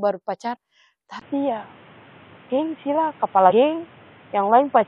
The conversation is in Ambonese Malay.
baru pacaran, tapi yah gengsilah kapala geng yang laeng